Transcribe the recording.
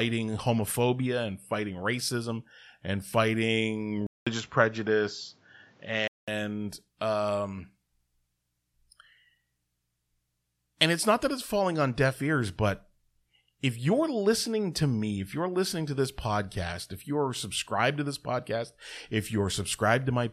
fighting homophobia and fighting racism and fighting religious prejudice and um and it's not that it's falling on deaf ears but if you're listening to me, if you're listening to this podcast, if you're subscribed to this podcast, if you're subscribed to my